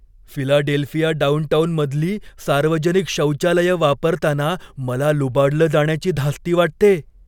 Philadelphia डाउनटाउनमधली सार्वजनिक शौचालयं वापरताना मला लुबाडलं जाण्याची धास्ती वाटते.